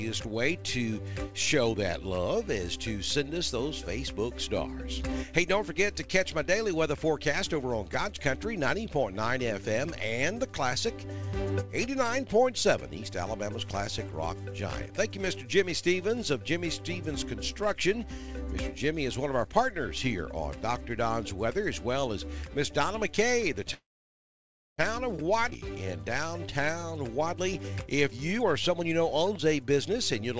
way to show that love is to send us those Facebook stars. Hey, don't forget to catch my daily weather forecast over on God's Country 90.9 FM and the Classic 89.7 East Alabama's Classic Rock Giant. Thank you, Mr. Jimmy Stevens of Jimmy Stevens Construction. Mr. Jimmy is one of our partners here on Dr. Don's Weather, as well as Miss Donna McKay, the town of Wadley in downtown Wadley. If you or someone you know owns a business and you'd